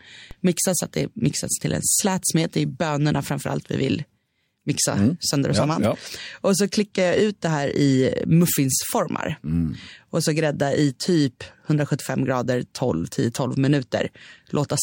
Mixa så att det mixas till en slät smet. Det är bönorna framförallt vi vill mixa mm. sönder och ja, samman. Ja. Och så klickar jag ut det här i muffinsformar. Mm. Och så grädda i typ 175 grader 12-12 minuter. Låta